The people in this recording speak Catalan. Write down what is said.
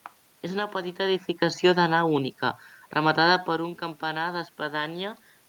És una petita edificació de nau única, rematada per un campanar d'espadanya